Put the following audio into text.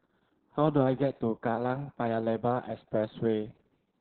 how do I get to Kallang Paya Lebar Expressway